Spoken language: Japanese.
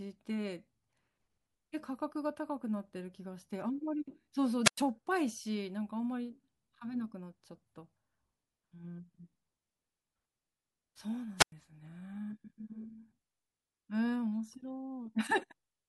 て、で、価格が高くなってる気がして、あんまり、そうそう、しょっぱいし、なんかあんまり食べなくなっちゃった。うん、そうなですね。うんえー、面白い。